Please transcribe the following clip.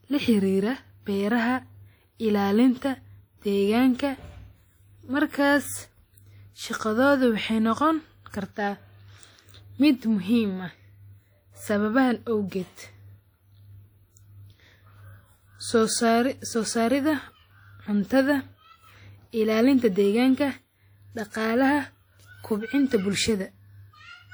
la xirira beeraha ilalinta deganka markaas shagadhodha waxay nogoon kartaa mid muhiim aah sababahan awgeed; so saridha cuntadha, ilaalinta deeganka, dagalaha ,kubcinta bulshada .